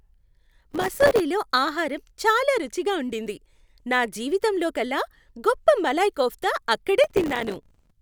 మసూరీలో ఆహారం చాలా రుచిగా ఉండింది. నా జీవితంలోకల్లా గొప్ప మలాయ్ కోఫ్తా అక్కడే తిన్నాను.